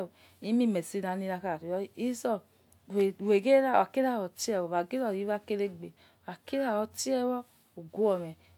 ime mesina likhokha ru a amin iso rughe era okha kira oitse wo wa kere egbe ughuome